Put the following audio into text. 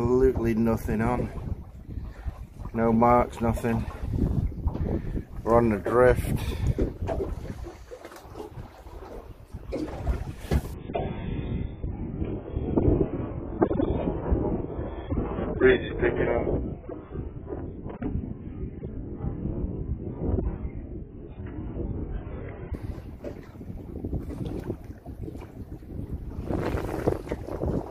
absolutely nothing on. No marks, nothing. We're on the drift. Breeze is picking up.